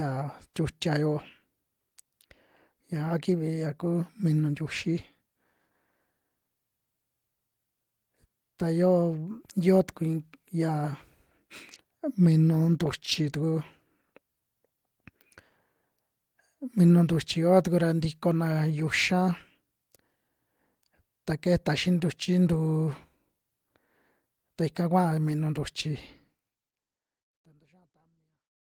tiuxia yo'o, yaja kivi ya kuu minu ntiuxi, ta yoo yo tuku in- yaa minu ntúchi tuku, minu ntúchi yoo tuku ra tikonaa yuxaa ta keta xii ntuchi ntuu ta ika kuaa minu ntúchi ta ntaxiaa tamia.